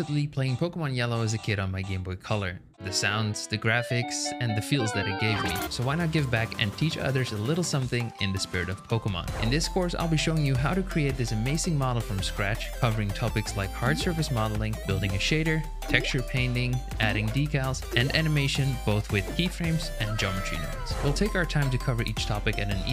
vividly playing Pokemon Yellow as a kid on my Game Boy Color the sounds, the graphics, and the feels that it gave me. So why not give back and teach others a little something in the spirit of Pokemon? In this course, I'll be showing you how to create this amazing model from scratch, covering topics like hard surface modeling, building a shader, texture painting, adding decals, and animation both with keyframes and geometry nodes. We'll take our time to cover each topic at an